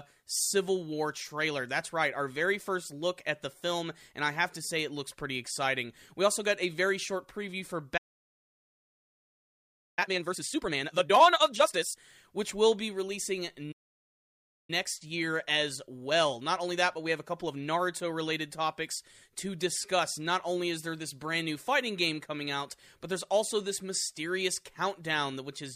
Civil War trailer. That's right, our very first look at the film, and I have to say it looks pretty exciting. We also got a very short preview for Batman vs. Superman The Dawn of Justice which will be releasing next year as well. Not only that, but we have a couple of Naruto related topics to discuss. Not only is there this brand new fighting game coming out, but there's also this mysterious countdown which has